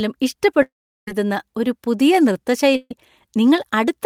ഇഷ്‌ടപ്പെടുമെന്ന് കരുതുന്ന ഒരു പുതിയ നൃത്ത ശൈലി നിങ്ങൾ